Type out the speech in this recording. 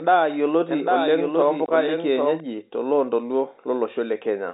Endaa yioloti oleng too mpuka ekienyeji toloondoluo lolosho le kenya.